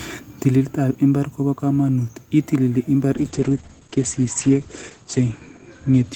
tililetap mbar ko ba kamanuut; itilil mbar, icheru kesisye che